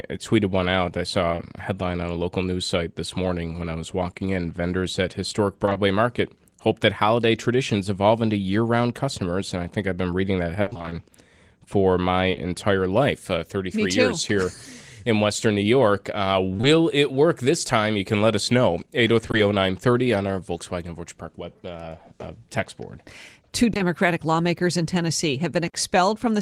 I, tweeted one out. I saw a headline on a local news site this morning when I was walking in vendors at historic Broadway Market Hope that holiday traditions evolve into year round customers. And I think I've been reading that headline for my entire life uh, 33 years here. in Western New York. Uh, will it work this time? You can let us know. 8030930 on our Volkswagen Vulture Park web uh, uh, text board. Two Democratic lawmakers in Tennessee have been expelled from the